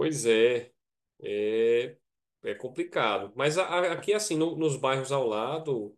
Pois é, é, é complicado. Mas a- a- aqui, assim, no- nos bairros ao lado,